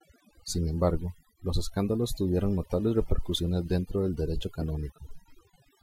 Sin embargo, los escándalos tuvieron notables repercusiones dentro del Derecho Canónico.